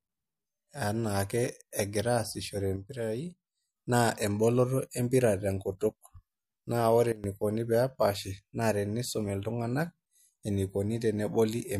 anaa ake egira asishore mpirai naa eboloto epira te nkutuk, naa ore enaikoni pee epaashi naa tenisumi iltungana eneikoni tene boli